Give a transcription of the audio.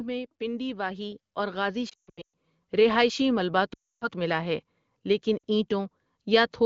میں پنڈی واہی اور غازی شاہ میں رہائشی ملبہ بہت ملا ہے لیکن اینٹوں یا